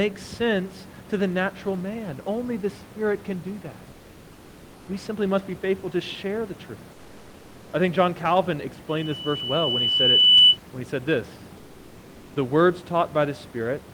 make sense to the natural man. Only the Spirit can do that. We simply must be faithful to share the truth. I think John Calvin explained this verse well when he said it when he said this. The words taught by the Spirit